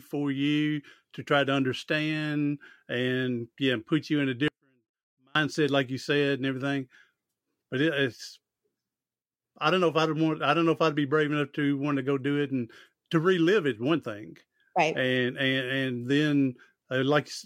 for you to try to understand and yeah, put you in a different mindset, like you said, and everything. But it, it's, I don't know if I'd want, I don't know if I'd be brave enough to want to go do it and to relive it. One thing, right? And and and then uh, like